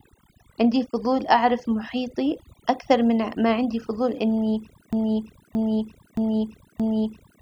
عندي فضول أعرف محيطي أكثر من ما عندي فضول إني